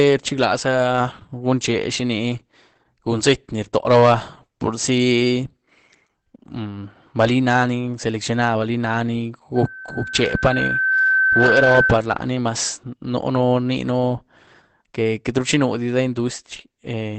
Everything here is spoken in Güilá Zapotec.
rchiglaza gunché xini cun zhietí ni rtoraba purzi balí naní selecionad, balí naní, guc-guc'chepaní, bwueruba par laní maz nunú rninú que queityru chinudi ra industry eh